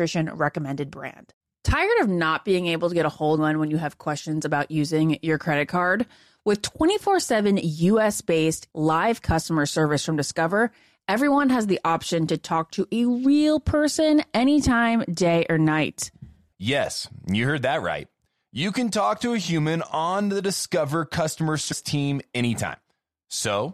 recommended brand. Tired of not being able to get a hold anyone when you have questions about using your credit card? With 24 7 US based live customer service from Discover, everyone has the option to talk to a real person anytime, day or night. Yes, you heard that right. You can talk to a human on the Discover customer service team anytime. So,